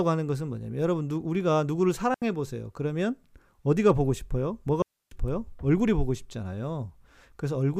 하는 것은 뭐냐면 여러분 누, 우리가 누구를 사랑해 보세요. 그러면 어디가 보고 싶어요? 뭐가 싶어요? 얼굴이 보고 싶잖아요. 그래서